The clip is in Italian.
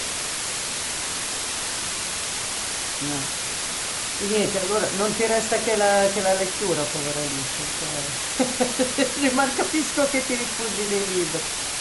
Eh. E niente, allora non ti resta che la, che la lettura, povera Alice, cioè... ma capisco che ti rifugi nei libri.